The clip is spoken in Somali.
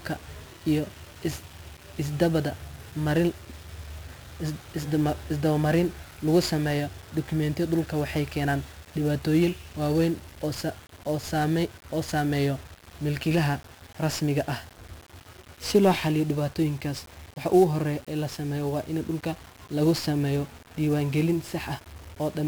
iyo isdaba marin lagu sameeyo dokumentiyada dhulka waxay keenaan dhibaatooyin waaweyn oo saameeya milkiilaha rasmiga ah. Si loo xalliyo dhibaatooyinkan, waxa ugu horreeya ee la sameeyo waa in dhulka laga sameeyo diiwaangelin sax ah oo